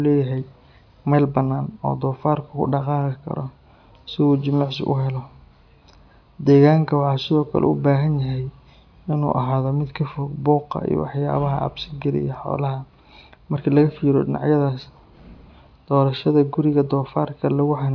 leeyahay meel bannaan oo doofaarku ku dhaqaaqi karo si uu jimicsi u helo. Deegaanka wuxuu sidoo kale u baahan yahay inuu ahaado mid ka fog buuqa iyo waxyaabaha cabsi geliya xoolaha. Marka laga fiiriyo dhinacyadaas, doorashada guriga doofaarka lagu